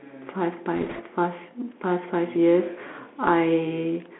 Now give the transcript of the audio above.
five pies past past five years I